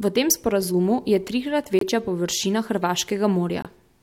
V tem sporazumu je trikrat večja površina hrvaškega morja.